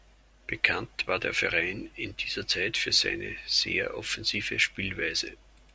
Bekannt war der Verein in dieser Zeit für seine sehr offensive Spielweise.